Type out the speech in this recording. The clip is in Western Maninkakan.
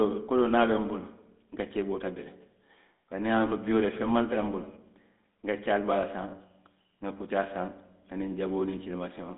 kodoo niŋ a be n bulu, n ka ceeboo tabi le, bari niŋ n ŋa a loŋ ko bii wo de feŋ maŋ tara n bulu, n ka caali baa le saŋ, n ŋa kuccaa saŋ, aniŋ jaboo niŋ kini masiŋo n